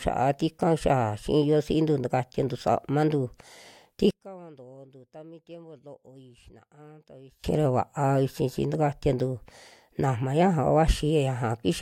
xa'a tika xia xi'i yuvasintu, takatiantu samantu, tikava ntootu ta mi tiempo looi xinaa ta vichi ra va'a vichi chi takatiantu najma ñaja vaxi ya ñaja kixari